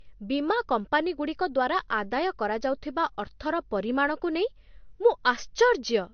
ବୀମା କମ୍ପାନୀଗୁଡ଼ିକ ଦ୍ୱାରା ଆଦାୟ କରାଯାଉଥିବା ଅର୍ଥର ପରିମାଣକୁ ନେଇ ମୁଁ ଆଶ୍ଚର୍ଯ୍ୟ।